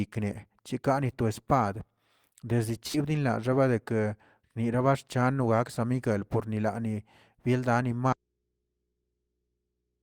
yike, chikane to sgaad, desde chibri labxadek nira ba rchano aksa miguel pornalanoi biendal nimali rorandiayinie